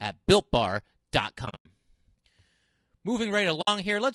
at builtbar.com. Moving right along here, let's